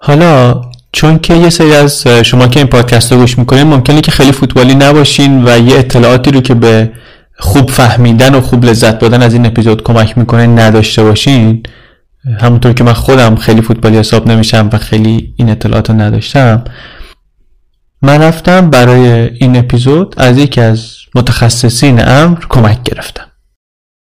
حالا چون که یه سری از شما که این پادکست رو گوش میکنین ممکنه که خیلی فوتبالی نباشین و یه اطلاعاتی رو که به خوب فهمیدن و خوب لذت بردن از این اپیزود کمک میکنه نداشته باشین همونطور که من خودم خیلی فوتبالی حساب نمیشم و خیلی این اطلاعات رو نداشتم من رفتم برای این اپیزود از یکی از متخصصین امر کمک گرفتم